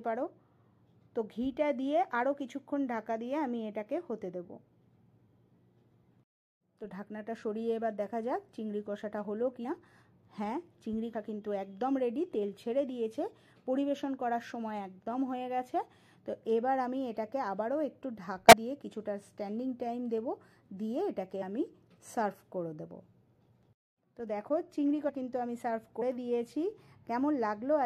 পারো তো ঘিটা দিয়ে আরও কিছুক্ষণ ঢাকা দিয়ে আমি এটাকে হতে দেবো তো ঢাকনাটা সরিয়ে এবার দেখা যাক চিংড়ি কষাটা হলো কি না হ্যাঁ চিংড়ি কষা কিন্তু একদম রেডি তেল ছেড়ে দিয়েছে পরিবেশন করার সময় একদম হয়ে গেছে তো এবার আমি এটাকে আবারও একটু ঢাকা দিয়ে কিছুটা স্ট্যান্ডিং টাইম দেব দিয়ে এটাকে আমি সার্ভ করে দেবো তো দেখো চিংড়ি কিন্তু আমি সার্ভ করে দিয়েছি কেমন লাগলো